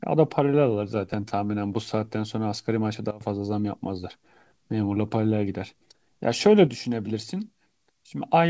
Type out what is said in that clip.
Ya o da paralel alır zaten tahminen. Bu saatten sonra asgari maaşa daha fazla zam yapmazlar. Memurla paralel gider. Ya şöyle düşünebilirsin. Şimdi aylık